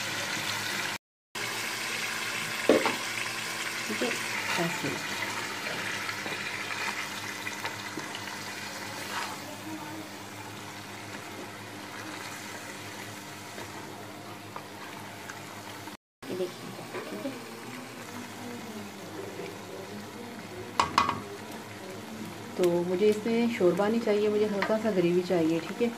ठीक है ऐसे तो मुझे इसमें शोरबा नहीं चाहिए मुझे हल्का सा ग्रेवी चाहिए ठीक है